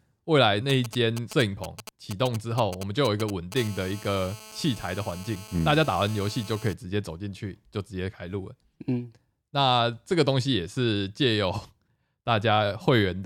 未来那一间摄影棚。启动之后，我们就有一个稳定的一个器材的环境，大家打完游戏就可以直接走进去，就直接开录了。嗯，那这个东西也是借由大家会员